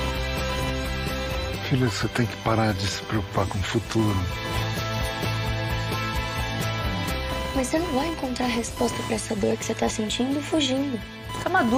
Filha, você tem que parar de se preocupar com o futuro. Mas você não vai encontrar resposta para essa dor que você tá sentindo fugindo. Fica madura